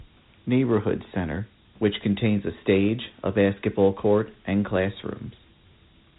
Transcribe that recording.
Neighborhood Center which contains a stage, a basketball court and classrooms.